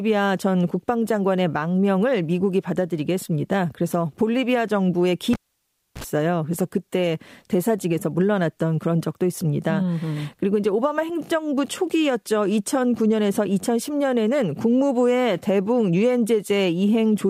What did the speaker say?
볼리비아 전 국방장관의 망명을 미국이 받아들이게 했습니다. 그래서 볼리비아 정부의 깊이 됐어요. 그래서 그때 대사직에서 물러났던 그런 적도 있습니다. 그리고 이제 오바마 행정부 초기였죠. 2009년에서 2010년에는 국무부의 대북 유엔 제재 이행